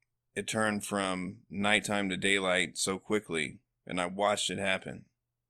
it turned from nighttime to daylight so quickly and I watched it happen